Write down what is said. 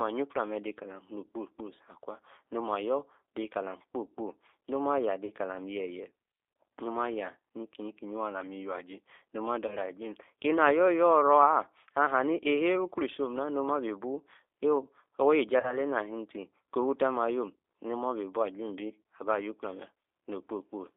ayie-ukro maa kalaam-no-kpo-kpo, no-maa-yor-de-kalaem kpo-kpo, no ama yaah de-kalaam yee, yee, mo-maa-yoah, ikie-yie-kie-waa alami. iyia-iji, no-maa adareeh ajeem, kame-naa. ayor-yor ora, aa, n-ahaa, ni ukro isom naa, no maa-bi buo, kuu weji lay-naa-him tie, kowoo-tae maa yoom, mo maa bi buo ajume, no okpo-kpo